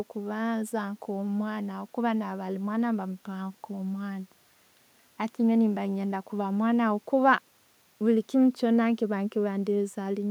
kubanza nka omwana kuba nuwe omwana, nebamutwara nka omwana. Hati nyoowe nkwenda kuba omwana habwokuba bulikiimu kyona nekibandiza